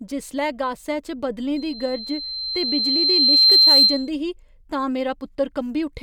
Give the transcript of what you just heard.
जिसलै गासै च बदलें दी गर्ज ते बिजली दी लिश्क छाई दी ही तां मेरा पुत्तर कंबी